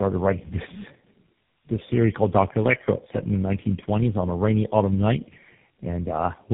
started writing this this series called Doctor Electro, set in the 1920s on a rainy autumn night. And uh,